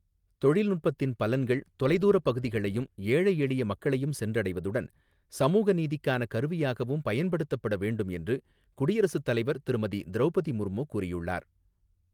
தொழில்நுட்பத்தின் பலன்கள் தொலைதூரப் பகுதிகளையும், ஏழை எளிய மக்களையும் சென்றடைவதுடன், சமூக நீதிக்கான கருவியாகவும் பயன்படுத்தப்பட வேண்டும் என்று குடியரசுத் தலைவர் திருமதி திரௌபதி முர்மு கூறியுள்ளார்.